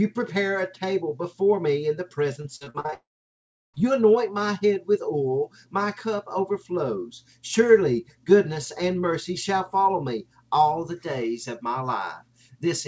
prepare a table before me in the presence of my You anoint my head with oil, my cup overflows. Surely goodness and mercy shall follow me all the days of my life. This